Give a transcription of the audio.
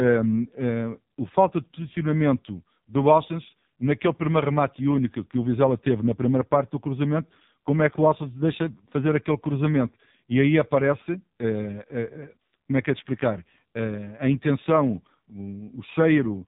ehm, um, eh, o falta de posicionamento do Boston naquele primeiro remate único que o Vizela teve na primeira parte do cruzamento, como é que o Austin deixa fazer aquele cruzamento. E aí aparece, uh, uh, como é que é de explicar, a intenção, o, o cheiro,